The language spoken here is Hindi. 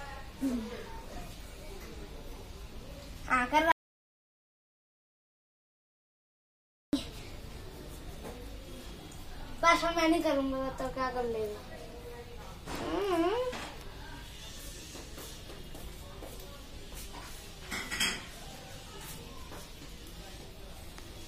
आ कर रहा तो है मैं नहीं करूंगा तो क्या कर लेगा